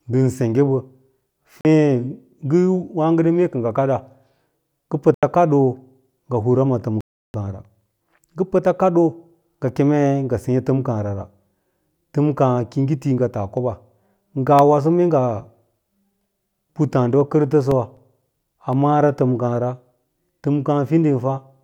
ngən sengge ɓa téé, wáágo to dai mee kə ngə kada, nga pots kaɗoo ngə hura ma təmkára, ngə pəts kaɗoo meei ngə see təmkáárara, tamkáá ki yi ti ngə tas kobəə, ngawaso mee ngaa puttáádiwa kərtəsəwa a mara təmkára, təmká fiding fa ngən təmkára, təmká fiding fa